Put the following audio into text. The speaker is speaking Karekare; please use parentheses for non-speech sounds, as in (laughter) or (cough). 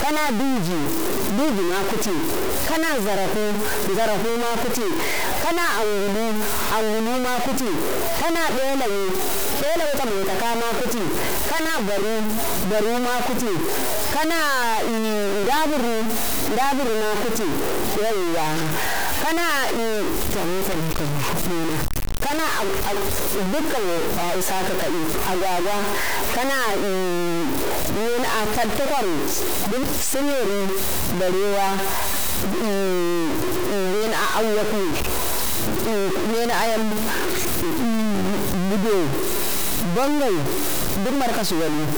kana duji, duji kwutii, kana zaraku, zarakuma kwutii, kana angulu, anguluma kwutii, kana belawi, belawi tabo takama kwutii, kana baru, baruma kwutii, kana (hesitation) ndabiri, ndabirima kwutii, yauwa, kana (hesitation) (unintelligible) duk kabo hausa ka ka'ii. Agwagwa kana (hesitation) mena'a tatti-kwaro duk sumeri barewa (hesitation) mena'a auyaku (hesitation) Budo, bangai duk markasu waɗi,